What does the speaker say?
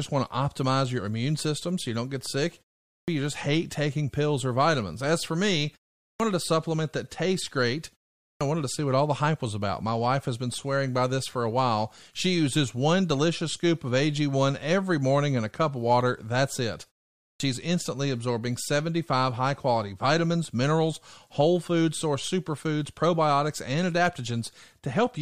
just want to optimize your immune system so you don't get sick. you just hate taking pills or vitamins. As for me, wanted a supplement that tastes great I wanted to see what all the hype was about. My wife has been swearing by this for a while. She uses one delicious scoop of AG1 every morning in a cup of water. That's it. she's instantly absorbing 75 high quality vitamins, minerals, whole food source superfoods, probiotics, and adaptogens to help